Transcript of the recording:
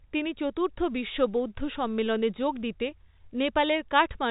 তিনি চতুর্থ বিশ্ব বৌদ্ধ সম্মেলনে যোগ দিতে নেপালের কাঠমাণ্ডুতে